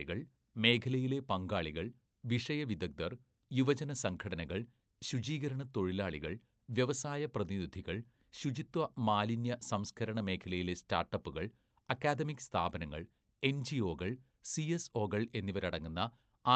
മേഖലയിലെ പങ്കാളികൾ, വിഷയ വിദഗ്ധർ, യുവജന സംഘടനകൾ, ശുചീകരണ തൊഴിലാളികൾ, വ്യവസായ പ്രതിനിധികൾ, ശുചിത്വ മാലിന്യ സംസ്കരണ മേഖലയിലെ സ്റ്റാർട്ടപ്പുകൾ, അക്കാദമിക് സ്ഥാപനങ്ങൾ, എൻജിഒ കൾ, സിഎസ്ഒ കൾ എന്നിവരടങ്ങുന്ന